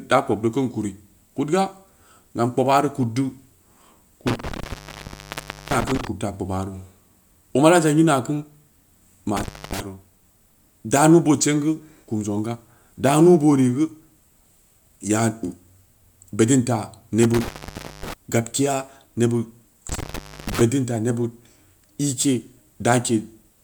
da kpoɓɓu kan kari? Kudga, gam kpoɓa reu kuddeu kud kud taa kpoɓa ro, ooma da zangina kun, mata aro, daa nuu- bood sengu, kum zangn ga, dad nuu-booreu geu, ya beddin taa nebid gabkeya, neɓɓid bbeɓɓin taa neɓid ike dake